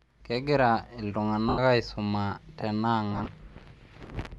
kegira iltung'anaka aisuma tenaang ang